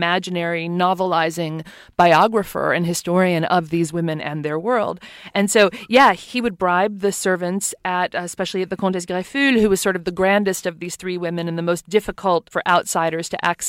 imaginary, novelizing biographer and historian of these women and their world. And so, yeah, he would bribe the servants at, uh, especially at the Comtesse Greffulhe, who was sort of the grandest of these three women and the most difficult for outsiders to access.